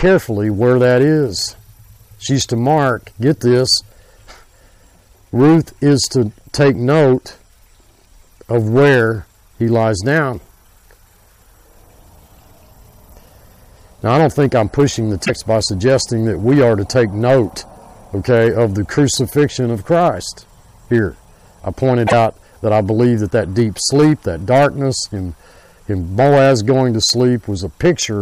carefully where that is. She's to mark, get this, Ruth is to take note of where he lies down. Now, I don't think I'm pushing the text by suggesting that we are to take note, okay, of the crucifixion of Christ here. I pointed out that I believe that that deep sleep, that darkness, and in Boaz going to sleep was a picture